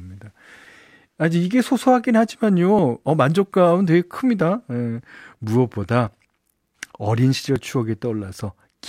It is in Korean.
겁니다. 아직 이게 소소하긴 하지만요, 어, 만족감은 되게 큽니다. 예, 무엇보다 어린 시절 추억이 떠올라서